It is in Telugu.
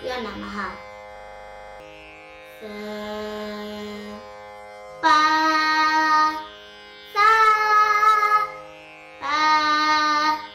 నమ